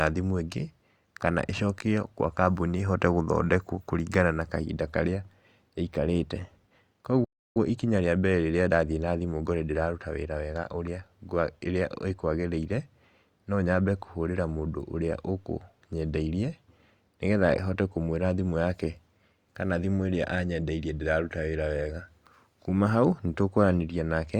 na thimũ ĩngĩ, kana ĩcokio gwa kambuni ĩhote gũthondekwo kũringana na kahinda karĩa ĩikarĩte. Koguo ikinya rĩa mbere rĩrĩa ndathiĩ na thimũ ngore ndĩraruta wĩra wega ũrĩa ĩkwagĩrĩire, no nyambe kũhũrĩra mũndũ ũrĩa ũkũnyendeirie, nĩgetha hote kũmwĩra thimũ yake kana thimũ ĩrĩa anyendeirie ndĩraruta wĩra wega, kuuma hau nĩ tũkwaranĩria nake,